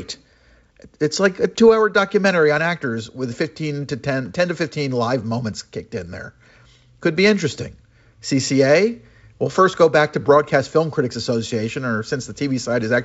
It's like a two hour documentary on actors with 15 to 10, 10 to 15 live moments kicked in there. Could be interesting. CCA, we'll first go back to Broadcast Film Critics Association, or since the TV side is